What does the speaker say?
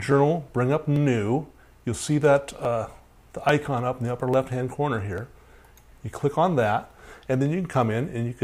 journal, bring up new. You'll see that uh, the icon up in the upper left-hand corner here. You click on that, and then you can come in and you